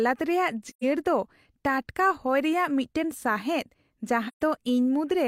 ᱨᱮᱭᱟᱜ ᱡᱤᱭᱟᱹᱲ ᱫᱚ ᱴᱟᱴᱠᱟ ᱦᱚᱭ ᱨᱮᱭᱟᱜ ᱢᱤᱫᱴᱟᱝ ᱥᱟᱸᱦᱮᱫ ᱡᱟᱦᱟᱫᱚ ᱤᱧ ᱢᱩᱫᱽᱨᱮ